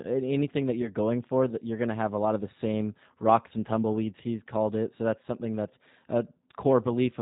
anything that you're going for, that you're going to have a lot of the same rocks and tumbleweeds. He's called it, so that's something that's a core belief